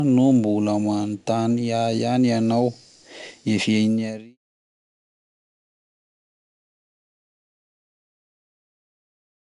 no mbola manotana ahy ihany ianao? Efa in'arivo aho izany no niteny hoe tsia, nefa enao mbola tsy manaiky ihany